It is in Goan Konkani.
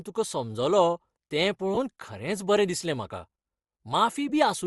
तुका समजलो तें पळोवन खरेंच बरें दिसलें म्हाका. माफीबी आसूं